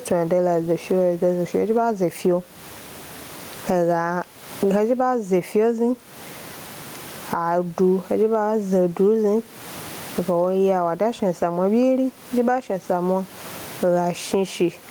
to yna, he de la he de ze fio, he zhi ba ze fio, he ga he zhi ba ze fio ezni, ha du, he zhi ba zo du zni, he ga wo ya wa da shna sa mwa byiri, zhi ba shna sa mwa, he ga shni shi